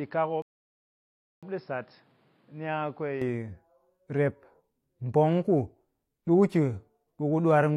ɗik kaaku mop ɗi sat, ni a kwee rep mbong ku ɗiku ki ɓe ku ɗwar